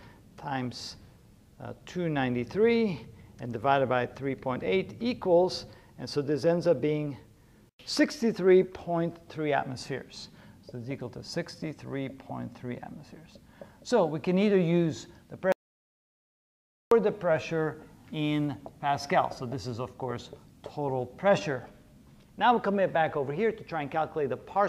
times uh, 293 and divided by 3.8 equals, and so this ends up being 63.3 atmospheres. So it's equal to 63.3 atmospheres. So we can either use the pressure the pressure in Pascal. So this is, of course, total pressure. Now we'll come back over here to try and calculate the partial